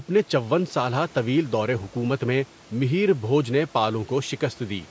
اپنے چون سالہ طویل دور حکومت میں، مِہِیر بھوج نے پالوں کو شکست دی.